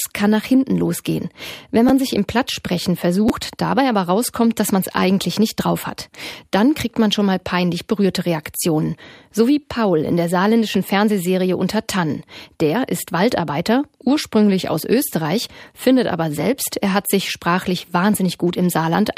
kann nach hinten losgehen. Wenn man sich im Plattsprechen versucht, dabei aber rauskommt, dass man es eigentlich nicht drauf hat. Dann kriegt man schon mal peinlich berührte Reaktionen. So wie Paul in der saarländischen Fernsehserie Unter Tannen. Der ist Waldarbeiter, ursprünglich aus Österreich, findet aber selbst, er hat sich sprachlich wahnsinnig gut im Saarland